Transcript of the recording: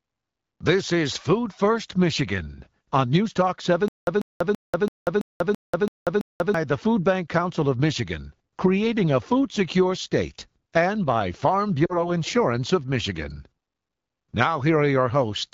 This is Food First Michigan on News Talk 760 by the Food Bank Council of Michigan, creating a food secure state, and by Farm Bureau Insurance of Michigan. Now, here are your hosts,